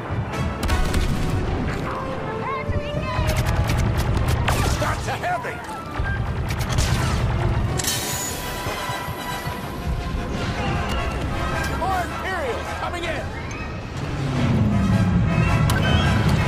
something.